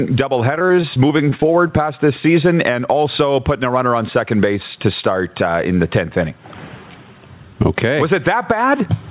doubleheaders moving forward past this season and also putting a runner on second base to start uh, in the 10th inning. Okay. Was it that bad?